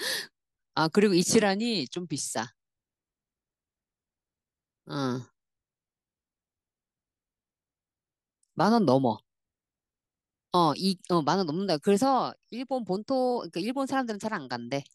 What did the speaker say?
아, 그리고 이치란이 좀 비싸. 어, 만 원 넘어. 어, 이, 어, 만 원 넘는다. 그래서 일본 본토, 그러니까 일본 사람들은 잘 안 간대.